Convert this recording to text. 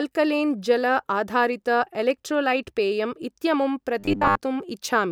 Alkaline जल आधारित electrolyte पेयम् इत्यमुं प्रतिदातुम् इच्छामि।